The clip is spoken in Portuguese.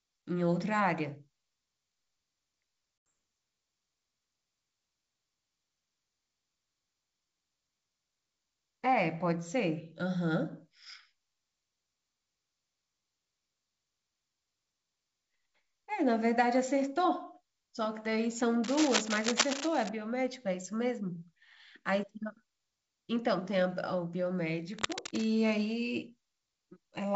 Em outra área. É, pode ser. Aham. É, na verdade acertou. Só que daí são duas, mas acertou, é biomédico, é isso mesmo? Aí, então, tem a- o biomédico, e aí é,